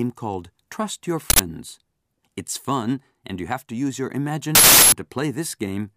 called Trust Your Friends. It's fun, and you have to use your imagination to play this game.